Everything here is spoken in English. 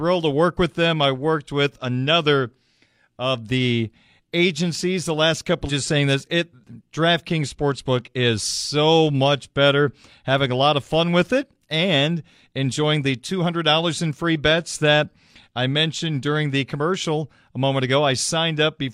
thrill to work with them. I worked with another of the agencies the last couple just saying this. It DraftKings Sportsbook is so much better. Having a lot of fun with it and enjoying the $200 in free bets that I mentioned during the commercial a moment ago. I signed up